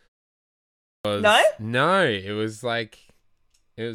was no, no. It was like it was